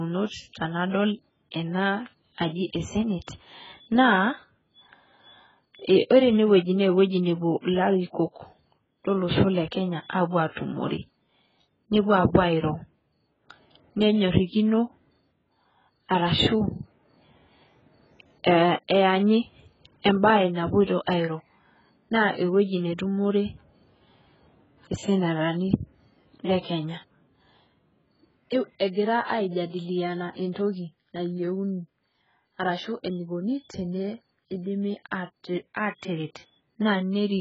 indamunot tenadol enaa aji ee senate naa ore enewueji naa ewueji nepuo larikok olosho le Kenya apuo atumore nepuo apuo airo. Nenyorikino arashu eanyii ebae napuoito airo. Naa ewueji netumore esenetani le Kenya egira iajadikiana entoki nayouni arashu eneikini tenidimi ateret naa naneriki